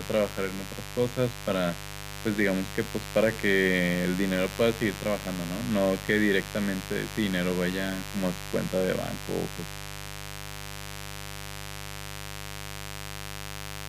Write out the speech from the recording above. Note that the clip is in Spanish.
a trabajar en otras cosas para, pues digamos que pues para que el dinero pueda seguir trabajando, ¿no? No que directamente ese dinero vaya como a su cuenta de banco o cosas.